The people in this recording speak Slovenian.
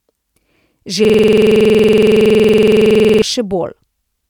Že pa še bolj.